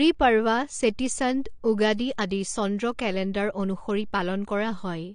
পড়ৱা, চেটিচণ্ড, উগাদি আদি চন্দ্ৰ কেলেণ্ডাৰ অনুসৰি পালন কৰা হয়।